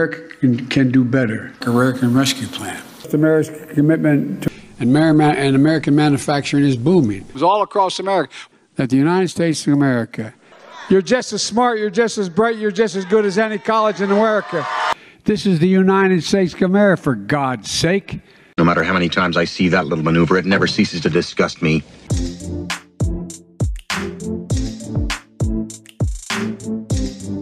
can, can do better. American Rescue Plan. The mayor's commitment to and, and American manufacturing is booming. It was all across America. That the United States of America. You're just as smart, you're just as bright, you're just as good as any college in America. This is the United States of America, for God's sake. No matter how many times I see that little maneuver, it never ceases to disgust me.